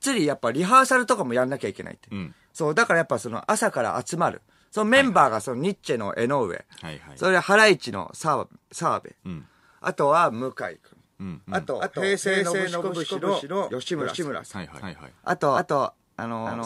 つりやっぱリハーサルとかもやんなきゃいけないって、うん、そうだからやっぱその朝から集まるそのメンバーがそのニッチェの江上、はいはい、それハライチの澤部、うん、あとは向井君、うん、あと平成のぶしこぶしの吉村さん、はいはい、あとあの